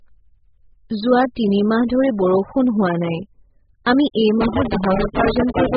যোৱা তিনি মাহ ধৰি বৰষুণ হোৱা নাই। আমি এই মাহত ধন উপাৰ্জন কৰিব